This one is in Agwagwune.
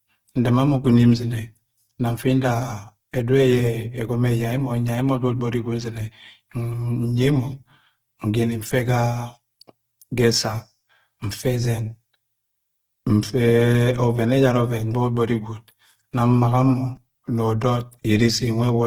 ndima sa unip nzine, nam nti nda ga ẹdudu yẹ ẹyai mọ, nyai mọ gbọgbọri gwud nzine nye mọ ngẹnẹ nfẹ ga esa, nfe ezen, nfe ọvẹn gbọgbọri gwud, nam mbaga ma na ọdọt eresi, nwe wa